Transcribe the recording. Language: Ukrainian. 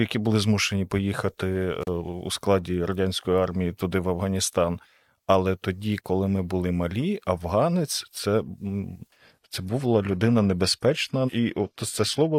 які були змушені поїхати е, у складі радянської армії туди в Афганістан. Але тоді, коли ми були малі, афганець це це була людина небезпечна, і от це слово